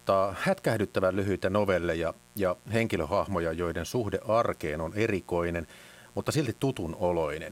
hätkähdyttävän lyhyitä novelleja ja henkilöhahmoja, joiden suhde arkeen on erikoinen, mutta silti tutun oloinen.